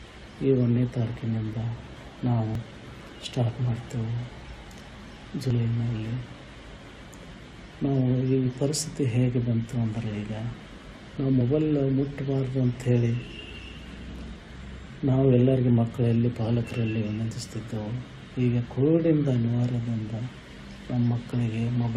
ಈ ಒಂದನೇ ತಾರೀಕಿನಿಂದ ನಾವು ಸ್ಟಾರ್ಟ್ ಮಾಡ್ತೇವೆ ಜುಲೈನಲ್ಲಿ ನಾವು ಈ ಪರಿಸ್ಥಿತಿ ಹೇಗೆ ಬಂತು ಅಂದರೆ ಈಗ ನಾವು ಮೊಬೈಲ್ ಮುಟ್ಟಬಾರ್ದು ಅಂಥೇಳಿ ನಾವು ಎಲ್ಲರಿಗೆ ಮಕ್ಕಳಲ್ಲಿ ಪಾಲಕರಲ್ಲಿ ವಿನಂತಿಸ್ತಿದ್ದೆವು ಈಗ ಕೋವಿಡಿಂದ ಅನಿವಾರ್ಯದಿಂದ ನಮ್ಮ ಮಕ್ಕಳಿಗೆ ಮೊಬೈಲ್